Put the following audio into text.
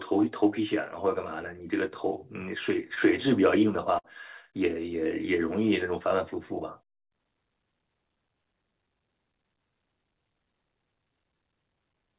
头头皮癣了或者干嘛的，你这个头，嗯，水水质比较硬的话，也也也容易那种反反复复吧。